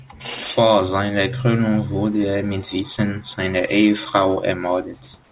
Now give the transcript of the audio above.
Vor seiner Krönung wurde er mit Wissen seiner Ehefrau ermordet.